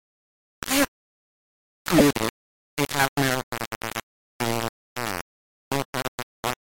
I have created a half marathon around the uh, north side of Lake Hodges.